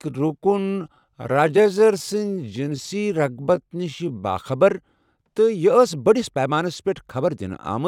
رُکُن راجٲرز سٕنٛدِ جِنسی رغبت نِشہ باخَبر، تہٕ یہِ ٲس بٔڈس پیمانس پیٛٹھ خبر دِنہٕ آمٕژ